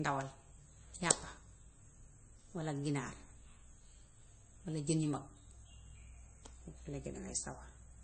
Ngelaw, yàppa walla ginaar walla jën yu mag. Boo ko lekkee dangay sawar.